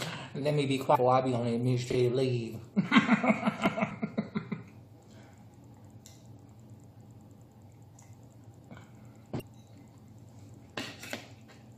let me be quiet for I will be on administrative leave.